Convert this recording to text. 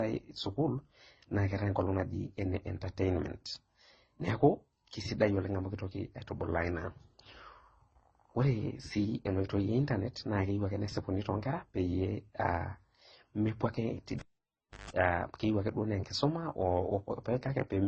sukul naa keetae enkolong' naji ene entertainments neeku keisidai olrng' amu keitoki aitubulaa ina ore sii ena oitoi ee internet naa keyiu ake neisipuni toonkera peyiee mepuo ake teidia keyiu ake naa enkisuma oo